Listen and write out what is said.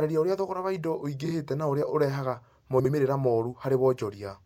ũrĩa thogora wa indo ũingĩhĩte na ũrĩa ũrehaga moimĩrĩro moru harĩ wonjoria